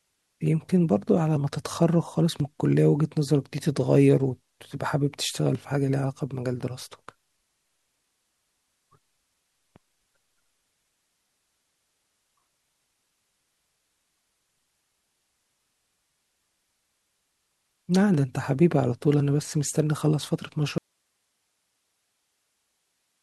يمكن برضو على ما تتخرج خالص من الكلية وجهة نظرك دي تتغير وتبقى حابب تشتغل في حاجة ليها علاقة بمجال دراستك لا ده انت حبيبي على طول انا بس مستني اخلص فترة مشروع